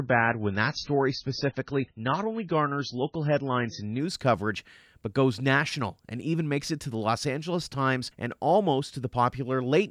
bad when that story specifically not only garners local headlines and news coverage, but goes national and even makes it to the Los Angeles Times and almost to the popular Late